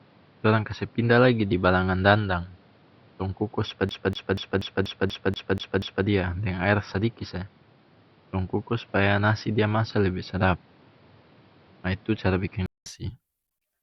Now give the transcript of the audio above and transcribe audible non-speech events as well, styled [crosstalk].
[noise] torang kase pindah lagi di balangan dandang [noise] tong kukus pa dia deng aer sadiki saja [noise] tong kukus supaya nasi dia masa lebe sadap [noise] ah itu cara biking nasi